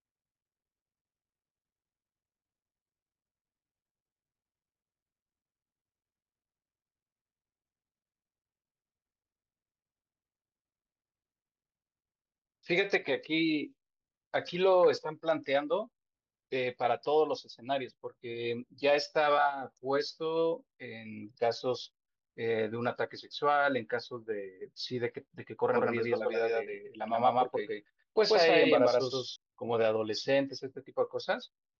Fíjate que aquí, aquí lo están planteando eh, para todos los escenarios, porque ya estaba puesto en casos eh, de un ataque sexual, en casos de, sí, de que, de que corran riesgo la vida de, de la mamá, porque pues hay embarazos como de adolescentes, este tipo de cosas,